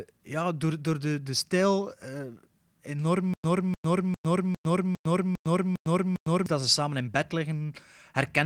ja, door, door de, de stijl eh, enorm dat ze samen in bed liggen, herkenbaar